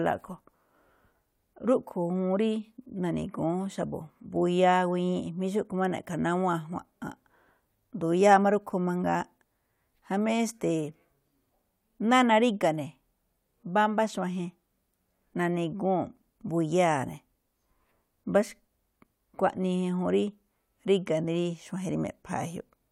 a̱ꞌkhue̱n. Rúꞌkho̱n juun rí na̱ni̱gúún xa̱bo̱ mbuyáá guíñii jamí xúꞌkhue̱n ma̱ꞌ na̱ꞌkha̱ na̱ awúun ajua̱nꞌ. Nduyáa̱ máꞌ rúꞌkhue̱n mangaa jamí esteeꞌ. Ná naríga̱ ne̱, mbámbá xuajen, na̱ni̱gúu̱nꞌ mbuyáa̱ ne̱, mbá xkuaꞌnii ñajuun rí ríga̱ ná xuajen ná me̱ꞌpha̱a̱ ge̱jioꞌ.